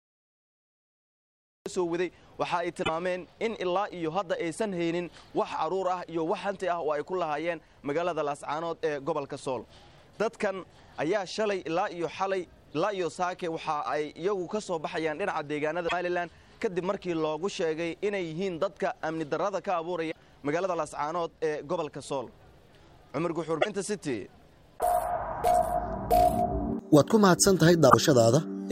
hase soo waday waxa ay tilmaameen in ilaa iyo hadda aysan haynin wax caruur ah iyo wax hanti ah oo ay ku lahaayeen magaalada laascaanood ee gobolka sool dadkan ayaa shalay ilaa iyo xalay ilaa iyo saake waxa ay iyagu ka soo baxayaan dhinaca deegaanada somalilan kadib markii loogu sheegay inay yihiin dadka amni darrada ka abuuraya magaalada lascaanood ee gobolka sool cumar guxuurbaynta city waad ku mahadsan tahay daawashadaada